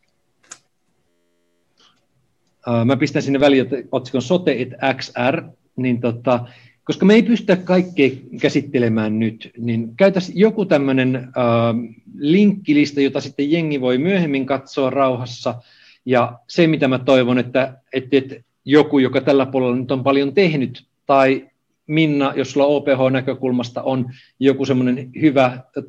ää, mä pistän sinne väliin otsikon sote et XR, niin tota, koska me ei pystytä kaikkea käsittelemään nyt, niin käytäisiin joku tämmöinen äh, linkkilista, jota sitten jengi voi myöhemmin katsoa rauhassa. Ja se, mitä mä toivon, että, että, että joku, joka tällä puolella nyt on paljon tehnyt, tai Minna, jos sulla OPH-näkökulmasta on joku semmoinen hyvä